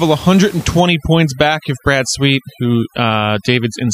120 points back of Brad Sweet, who uh, David's in